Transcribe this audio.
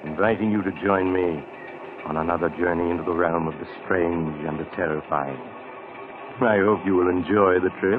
inviting you to join me on another journey into the realm of the strange and the terrifying. I hope you will enjoy the trip,